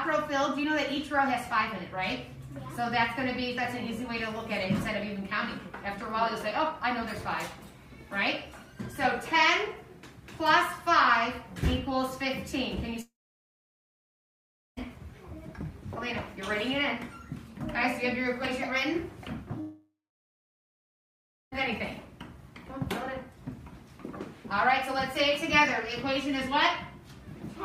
row filled, you know that each row has five in it, right? Yeah. So that's going to be, that's an easy way to look at it instead of even counting. After a while, you'll say, oh, I know there's five, right? So 10 plus 5 equals 15. Can you Elena, you're writing it in. Guys, do you have your equation written? have anything. All right, so let's say it together. The equation is what?